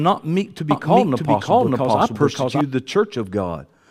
not meet to be called an apostle, because I persecuted the church of God.